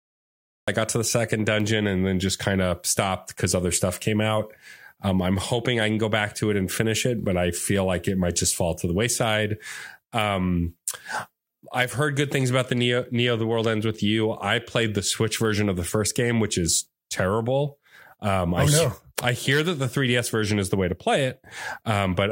I got to the second dungeon and then just kind of stopped because other stuff came out. Um, I'm hoping I can go back to it and finish it, but I feel like it might just fall to the wayside. Um, I've heard good things about the Neo, Neo The World Ends with You. I played the Switch version of the first game, which is terrible. Um, oh, I, no. I hear that the 3DS version is the way to play it, um, but